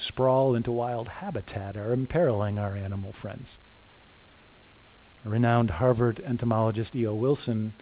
sprawl into wild habitat are imperiling our animal friends. A renowned Harvard entomologist E.O. Wilson